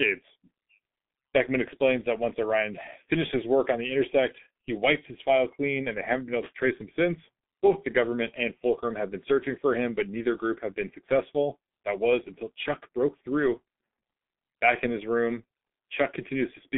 decades. Beckman explains that once Orion finished his work on the Intersect, he wiped his file clean and they haven't been able to trace him since. Both the government and Fulcrum have been searching for him, but neither group have been successful that was until Chuck broke through. Back in his room, Chuck continues to speak